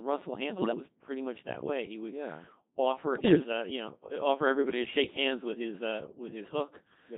Russell handled it was pretty much that way. He would yeah. offer his uh, you know offer everybody to shake hands with his uh, with his hook.